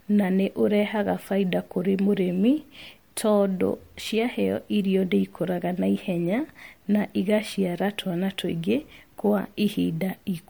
na nĩ ũrehaga bainda kũrĩ mũrĩmi, tondũ ciaheo irio nĩ ikũraga naihenya, na igaciara twana tũingĩ kwa ihinda